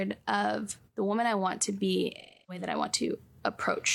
of the woman I want to be that I want to approach